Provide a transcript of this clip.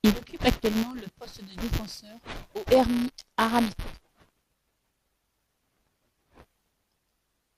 Il occupe actuellement le poste de défenseur au Ermís Aradíppou.